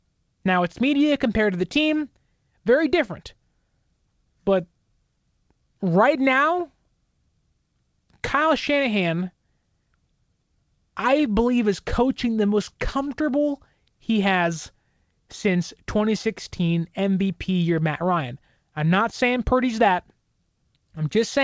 Now, it's media compared to the team, very different. But right now, Kyle Shanahan I believe is coaching the most comfortable he has since 2016 MVP year Matt Ryan. I'm not saying Purdy's that. I'm just